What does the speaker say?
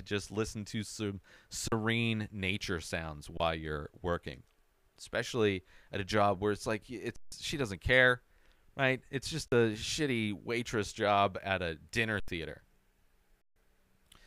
just listen to some serene nature sounds while you're working, especially at a job where it's like it's she doesn't care, right? It's just a shitty waitress job at a dinner theater.